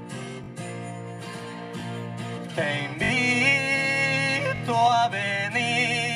Te invito